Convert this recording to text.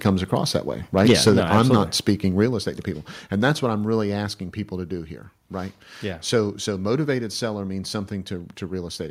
comes across that way, right? Yeah, so that no, I'm not speaking real estate to people, and that's what I'm really asking people to do here, right? Yeah. So, so motivated seller means something to to real estate